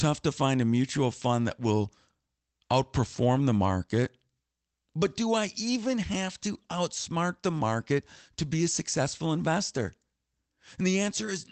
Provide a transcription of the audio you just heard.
tough to find a mutual fund that will outperform the market. But do I even have to outsmart the market to be a successful investor? And the answer is